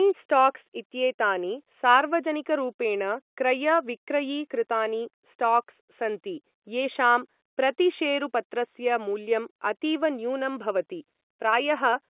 stocks इत्येतानि सार्वजनिकरूपेण क्रय विक्रयी कृतानि स्टाक्स् सन्ति येषां प्रतिशेरुपत्रस्य मूल्यम् अतीव न्यूनं भवति, प्रायः